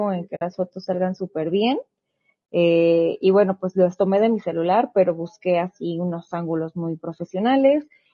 en que las fotos salgan súper bien. Eh, y bueno, pues las tomé de mi celular, pero busqué así unos ángulos muy profesionales.